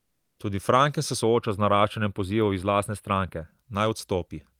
Tudi Franken se sooča z naraščanjem pozivov iz lastne stranke, naj odstopi.